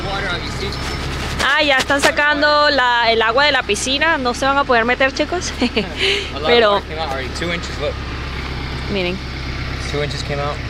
Ah, ya están sacando el agua de la piscina. No se van a poder meter, chicos. Pero... Miren